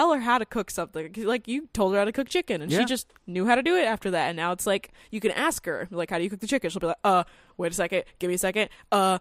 her how to cook something, like you told her how to cook chicken, and yeah. she just knew how to do it after that. And now it's like you can ask her, like, "How do you cook the chicken?" She'll be like, "Uh, wait a second, give me a second, uh,